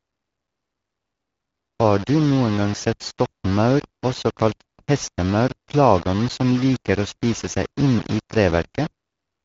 Har du noen gang sett stokkmaur, også kalt hestemaur, plageånden som liker å spise seg inn i treverket?